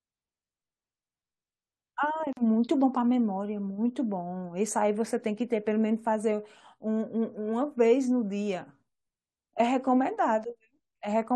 É muito bom para a memória, muito bom. Isso aí você tem que ter, pelo menos fazer um- um- uma vez no dia. É recomendado, viu? é